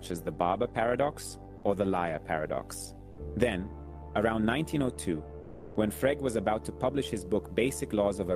as the Barber paradox or the Liar paradox. Then, around 1902, when Frege was about to publish his book Basic Laws of